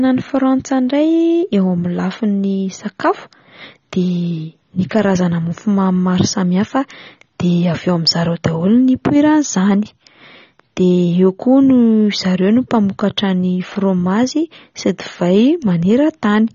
any Frantsa indray eo amin'ny lafin'ny sakafo de ny karazana mofomamy maro samihafa, de avy ao amin'zareo daholo no nipoiran'izany, de eo koa no- zareo no mpamokatra ny fromazy sy divay maneran-tany.